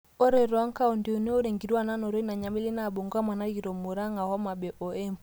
ore toonkauntini ore inkuak naanoto ina nyamali naa bungoma narikito, murang'a, homabay, o embu